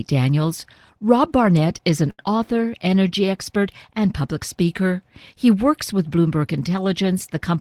Daniels. Rob Barnett is an author, energy expert, and public speaker. He works with Bloomberg Intelligence, the